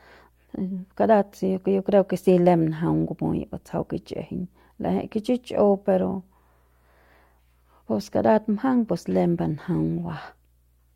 kara yo creo ke si lem njaung ngup'ui batsjau kich'ijiñ l'ejei ke chichu pero pus karat mjang pus lembu njaung ba